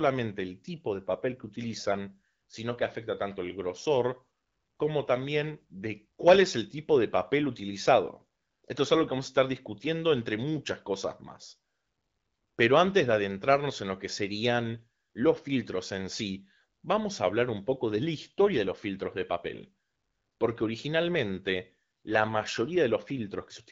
solamente el tipo de papel que utilizan, sino que afecta tanto el grosor como también de cuál es el tipo de papel utilizado. Esto es algo que vamos a estar discutiendo entre muchas cosas más. Pero antes de adentrarnos en lo que serían los filtros en sí, vamos a hablar un poco de la historia de los filtros de papel. Porque originalmente la mayoría de los filtros que se